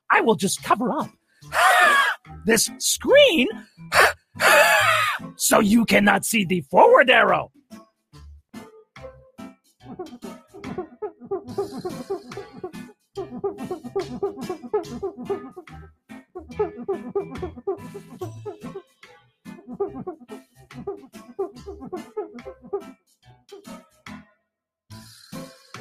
I will just cover up this screen so you cannot see the forward arrow.